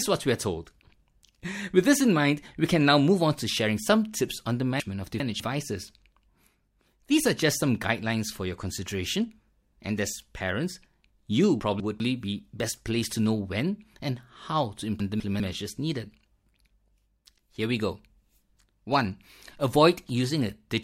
is what we are told. With this in mind, we can now move on to sharing some tips on the management of devices. These are just some guidelines for your consideration, and as parents, you would probably be best placed to know when and how to implement the measures needed. Here we go. 1. Avoid using a digital